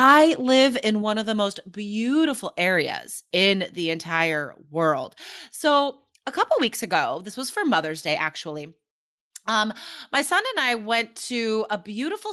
I live in one of the most beautiful areas in the entire world. So, a couple weeks ago, this was for Mother's Day actually. Um, my son and I went to a beautiful